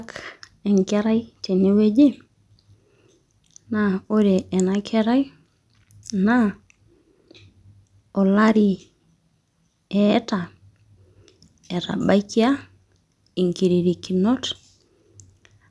enkerai tene wueji naa ore ena kerai, naa olari eeta. etabaikia inkirierinot